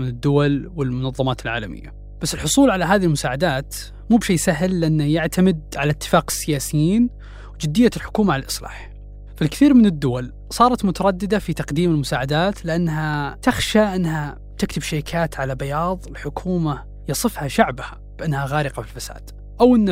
من الدول والمنظمات العالمية بس الحصول على هذه المساعدات مو بشيء سهل لأنه يعتمد على اتفاق السياسيين وجدية الحكومة على الإصلاح فالكثير من الدول صارت مترددة في تقديم المساعدات لأنها تخشى أنها تكتب شيكات على بياض الحكومة يصفها شعبها بأنها غارقة في الفساد أو أن